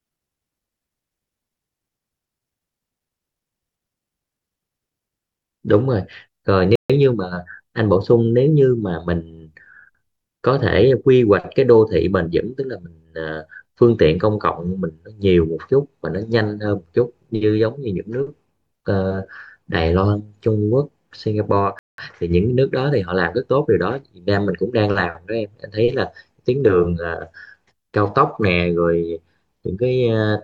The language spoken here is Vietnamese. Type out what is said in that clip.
đúng rồi rồi nếu như mà anh bổ sung nếu như mà mình có thể quy hoạch cái đô thị bền vững tức là mình à, phương tiện công cộng mình nó nhiều một chút và nó nhanh hơn một chút như giống như những nước ờ, Đài Loan Trung Quốc Singapore thì những nước đó thì họ làm rất tốt điều đó Việt Nam mình cũng đang làm đó em anh thấy là tuyến đường ờ, cao tốc nè rồi những cái ờ,